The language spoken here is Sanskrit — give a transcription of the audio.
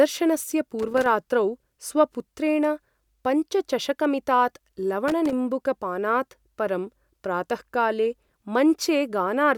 प्रदर्शनस्य पूर्वरात्रौ स्वपुत्रेण पञ्चचषकमितात् लवणनिम्बूकपानात् परं प्रातःकाले मञ्चे गानार्थं